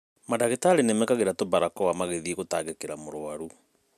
Mandagĩtarĩ nĩmekĩraga tũbarakoa magĩthiĩ gũtangĩkira mũrũaru